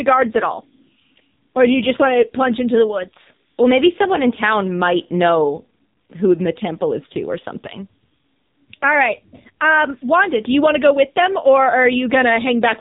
guards at all? Or do you just want to plunge into the woods? Well, maybe someone in town might know who the temple is to or something. All right. Um, Wanda, do you want to go with them or are you going to hang back